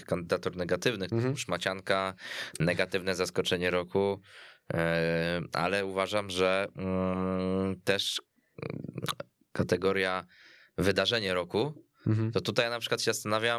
kandydatur negatywnych, mhm. szmacianka, negatywne zaskoczenie roku, e, ale uważam, że mm, też mm, kategoria wydarzenie roku, mhm. to tutaj na przykład się zastanawiam,